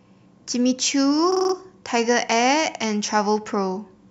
Jimmy Choo TigerAir and Travelpro